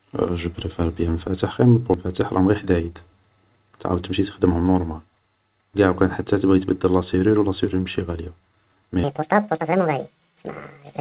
جو بريفار بيان مفاتح خير من البورطابل المفاتح غي حدايد تعاود تمشي تخدمهم نورمال و قاع حتى تبغي تبدل لاسيرور و لا سيرور ماشي غالية مي بورطابل, بورطابل فريمون غالي سما جو